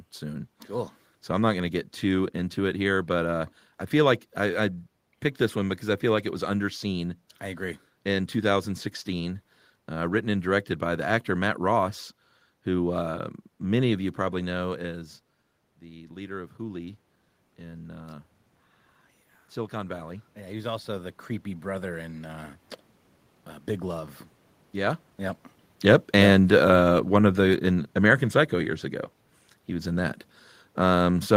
soon. Cool. So I'm not going to get too into it here, but uh, I feel like I, I picked this one because I feel like it was underseen. I agree. In 2016, uh, written and directed by the actor Matt Ross, who uh, many of you probably know as the leader of Hooli in uh, Silicon Valley. Yeah, he was also the creepy brother in uh, uh, Big Love. Yeah. Yep. Yep, and uh, one of the in American Psycho years ago, he was in that. Um, so